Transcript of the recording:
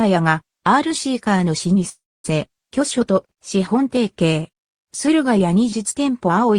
河屋が R c カーの老舗、巨書と資本提携。駿河屋に実店舗青い